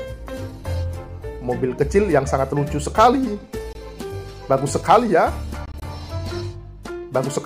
Mobil kecil yang sangat lucu sekali. Bagus sekali ya. Bagus